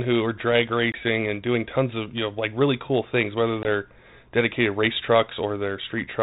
who are drag racing and doing tons of, you know, like really cool things, whether they're dedicated race trucks or their street